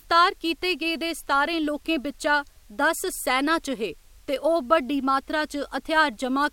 गिरफ्तार कीते गेदे सतारें लोकें बिच्चा दस सैना च हे ते ओह्‌‌ बड्डी मातरा च हथ्यार ज'मा